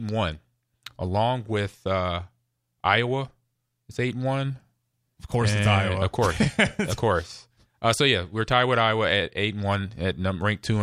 and one, along with uh, Iowa. It's eight and one. Of course, and it's Iowa. Of course, of course. Uh, so yeah, we're tied with Iowa at eight and one at num- ranked two